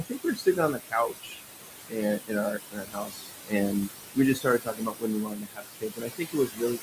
think we are sitting on a couch in our in our house, and we just started talking about when we wanted to have kids. And I think it was really